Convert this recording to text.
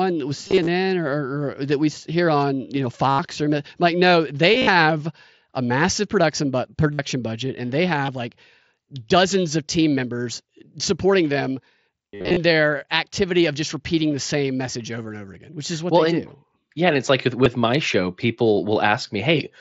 one that was CNN or, or, or that we hear on you know Fox or?" I'm like, no, they have a massive production but production budget, and they have like dozens of team members supporting them yep. in their activity of just repeating the same message over and over again, which is what well, they and, do. Yeah, and it's like with, with my show, people will ask me, "Hey,